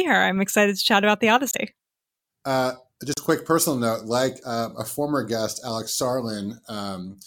here. I'm excited to chat about the Odyssey. Uh, just a quick personal note: like uh, a former guest, Alex Sarlin. Um,